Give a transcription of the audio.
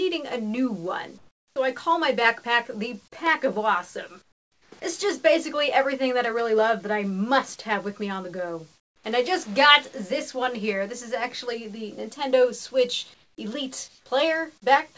needing a new one. So I call my backpack the Pack of Awesome. It's just basically everything that I really love that I must have with me on the go. And I just got this one here. This is actually the Nintendo Switch Elite Player Backpack.